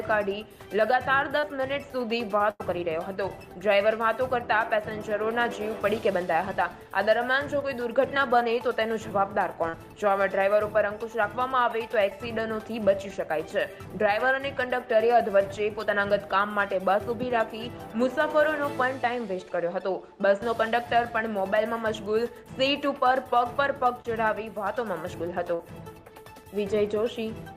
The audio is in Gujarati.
કાઢી લગાતાર દસ મિનિટ સુધી વાતો કરી રહ્યો હતો ડ્રાઈવર વાતો કરતા પેસેન્જરોના જીવ પડી કે બંધાયા હતા આ દરમિયાન જો કોઈ દુર્ઘટના બને તો તેનો જવાબદાર કોણ જો આવા ડ્રાઈવર ઉપર અંકુશ રાખવામાં આવે આવે તો એક્સિડન્ટોથી બચી શકાય છે ડ્રાઈવર અને કંડક્ટરે અધવચ્ચે પોતાના અંગત કામ માટે બસ ઊભી રાખી મુસાફરોનો પણ ટાઈમ વેસ્ટ કર્યો હતો બસનો કંડક્ટર પણ મોબાઈલમાં મશગુલ સીટ ઉપર પગ પર પગ ચઢાવી વાતોમાં મશગુલ હતો વિજય જોશી